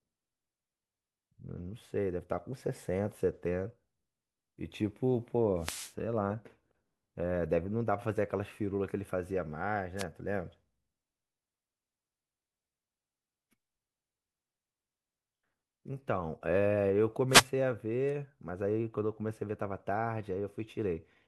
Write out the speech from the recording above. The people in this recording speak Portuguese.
Eu Não sei, deve estar com 60 setenta E tipo, pô, sei lá. É, deve não dá pra fazer aquelas firulas que ele fazia mais, né? Tu lembra? Então, é, eu comecei a ver, mas aí quando eu comecei a ver tava tarde, aí eu fui e tirei.